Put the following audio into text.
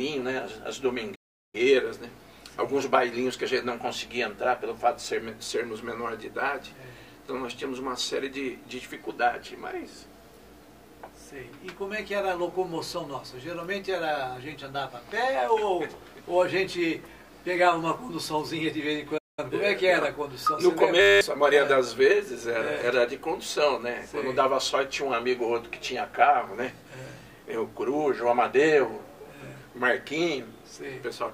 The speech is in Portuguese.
né, as, as, domingueiras, né, alguns bailinhos que a gente não conseguia entrar pelo fato de, ser, sermos menor de idade. Então nós tínhamos uma série de, de dificuldade, mas... Sei. E como é que era a locomoção nossa? Geralmente era a gente andava a pé ou, ou a gente pegava uma conduçãozinha de vez em quando. Como é que era a condução? No Você começo, lembra? a maioria é. das vezes era, é. era de condução, né? Sei. Quando dava sorte tinha um amigo ou outro que tinha carro, né? É. O Coruja, o Amadeu, Marquinho, Sim. o pessoal